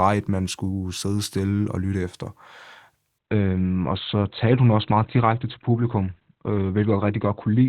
var et, man skulle sidde stille og lytte efter. Øh, og så talte hun også meget direkte til publikum, øh, hvilket jeg rigtig godt kunne lide.